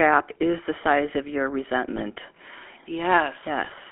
gap is the size of your resentment. Yes. Yes.